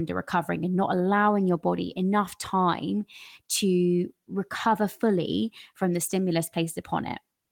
under recovering and not allowing your body enough time to recover fully from the stimulus placed upon it.